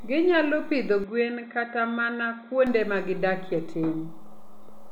Ginyalo pidho gwen kata mana kuonde ma gidakie tin.